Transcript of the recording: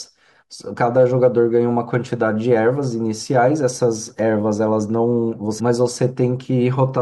Cada jogador ganha uma quantidade de ervas iniciais. Essas ervas, elas não, você mas você tem que ir